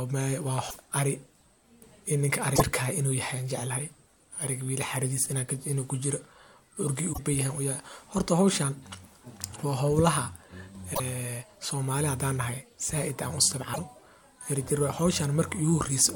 waa ari iyo ninki ari jirka inu yahay ayan jeclahay ariga wali xaradiisa inu kujiro orgi bey ah horta howshan waa howlaha ee soomali hadan nahay zaiid aan u isticmalno ari jir waye howshan marki igu horeyse